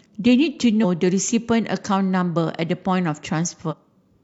the need to know the recipient account number at the point of transfer